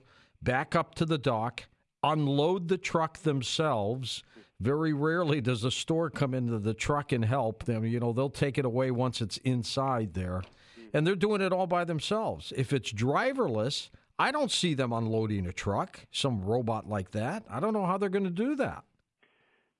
back up to the dock, unload the truck themselves. Very rarely does a store come into the truck and help them. You know, they'll take it away once it's inside there. And they're doing it all by themselves. If it's driverless, I don't see them unloading a truck, some robot like that. I don't know how they're going to do that.